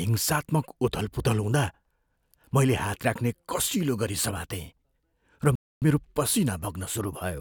हिंसात्मक उथलपुथल हुँदा मैले हात राख्ने कसिलो गरी समातेँ र मेरो पसिना बग्न सुरु भयो।